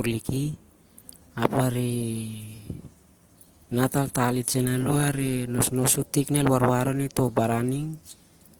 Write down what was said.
liki. Ap areh na taltal itsen aloh, ap areh nosnos sur tik na el